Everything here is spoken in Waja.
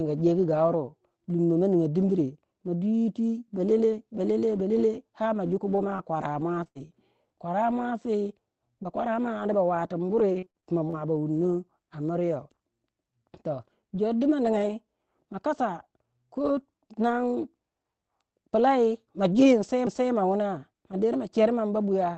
nyinga jegu gauru lummo moh ninga dimbre ma dwi yiti belele beleye balele har ma juku boma kwara muasi kwaramuasi bakwarama anda ba watin buri puna mua ba wunno amiryou toh, jor du ma ningai ma kasa ko tinan pilai ma jwin sei ma wuna ma der ma chermin babuya